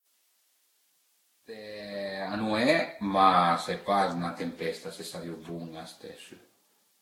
A nuè, ma sai pa s'na tempesta së sarìu bun a ste sü